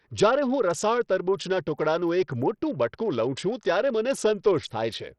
જ્યારે હું રસાળ તરબૂચના ટુકડાનું એક મોટું બટકું લઉં છું ત્યારે મને સંતોષ થાય છે.